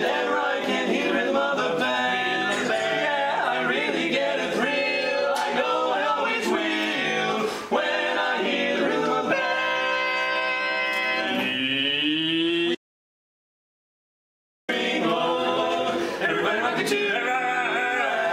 Whenever I can hear rhythm of the band, yeah, I really get a thrill. I know I always will when I hear the rhythm of the band. We swing low. Everybody rock the chair.